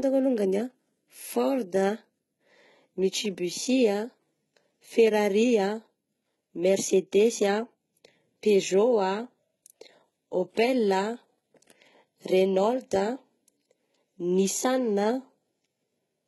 fantako alongany ah: ford, mitsibusi ah, ferrari ah, mercedes ah, peugeot ah, opel ah, renault ah, nissan ah,